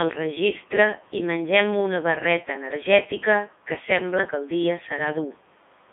el registre i mengem una barreta energètica, que sembla que el dia serà dur.